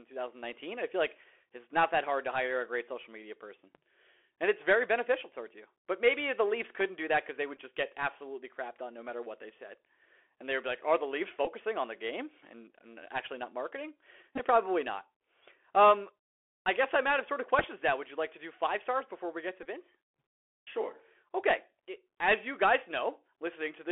in 2019. I feel like it's not that hard to hire a great social media person. And it's very beneficial towards you. But maybe the Leafs couldn't do that because they would just get absolutely crapped on no matter what they said. And they would be like, are the Leafs focusing on the game and, and actually not marketing? And probably not. Um, I guess I'm out of sort of questions now. Would you like to do five stars before we get to Vince? Sure. Okay. As you guys know, listening to the